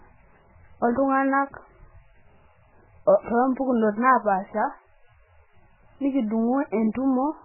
oltunganak otoompukunot naapasha nikidungu entumo